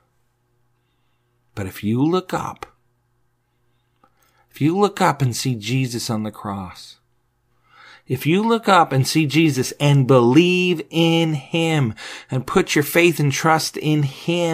But if you look up, if you look up and see Jesus on the cross, if you look up and see Jesus and believe in him and put your faith and trust in him,